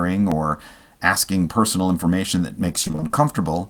or asking personal information that makes you uncomfortable,